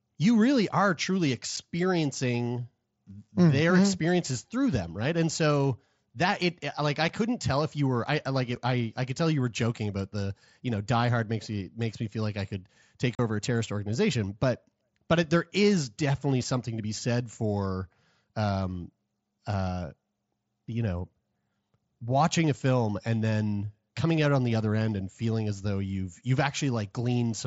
you really are truly experiencing mm, mm-hmm. their experiences through them right and so that it uh, like I couldn't tell if you were I uh, like it, I I could tell you were joking about the you know Die Hard makes me makes me feel like I could take over a terrorist organization, but but it, there is definitely something to be said for um uh you know watching a film and then coming out on the other end and feeling as though you've you've actually like gleaned some